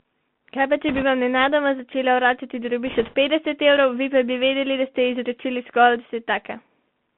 Kaj pa, če bi vam nenadoma začela vračati drobiž od petdeset evrov, vi pa bi vedeli, da ste ji izročili zgolj desetaka?